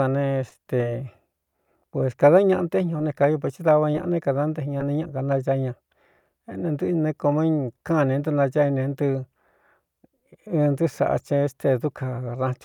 nee éste puēs kādá ñaꞌa nté iña o né kā ñú vēthi dava ñaꞌa né kada ntéjin ña ne ñaꞌa ga naya ña éne ntɨꞌɨ ñané ko mí káꞌan ne ntɨ naña éne ntɨ ɨ ntɨ́́ saꞌa cha estee dúka ranchún